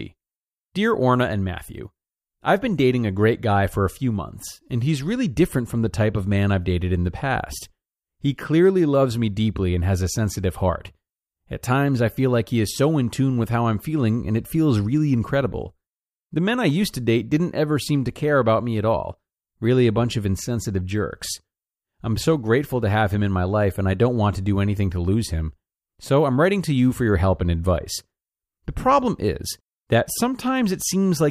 Dear Orna and Matthew, I've been dating a great guy for a few months, and he's really different from the type of man I've dated in the past. He clearly loves me deeply and has a sensitive heart. At times, I feel like he is so in tune with how I'm feeling, and it feels really incredible. The men I used to date didn't ever seem to care about me at all, really, a bunch of insensitive jerks. I'm so grateful to have him in my life, and I don't want to do anything to lose him. So I'm writing to you for your help and advice. The problem is, that sometimes it seems like